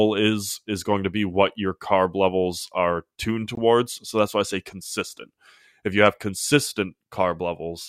is is going to be what your carb levels are tuned towards. So that's why I say consistent. If you have consistent carb levels,